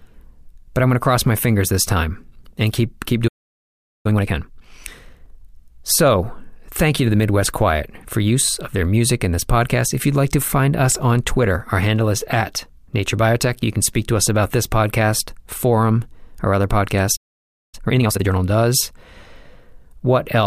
But I'm going to cross my fingers this time and keep keep doing what I can. So, thank you to the Midwest Quiet for use of their music in this podcast. If you'd like to find us on Twitter, our handle is at Nature Biotech. You can speak to us about this podcast, forum, our other podcast, or anything else that the journal does. What